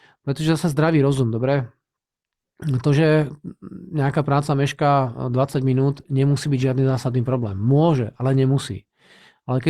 Pretože zase zdravý rozum, dobre? To, že nejaká práca mešká 20 minút, nemusí byť žiadny zásadný problém. Môže, ale nemusí ale